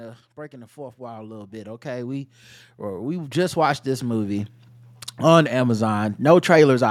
the breaking the fourth wall a little bit, okay? We we just watched this movie on Amazon. No trailers,